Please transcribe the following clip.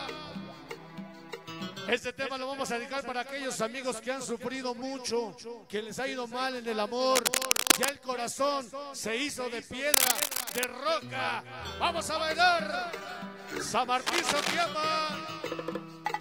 Este tema lo vamos a dedicar para aquellos amigos que han sufrido mucho, que les ha ido mal en el amor. Ya el corazón se hizo de piedra, de roca. Vamos a bailar. San Martín